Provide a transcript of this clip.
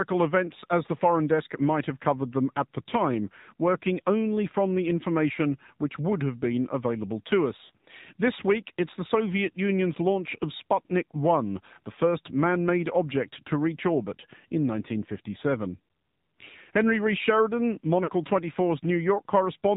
events as the Foreign Desk might have covered them at the time, working only from the information which would have been available to us. This week, it's the Soviet Union's launch of Sputnik 1, the first man made object to reach orbit in 1957. Henry Rees Sheridan, Monocle 24's New York correspondent,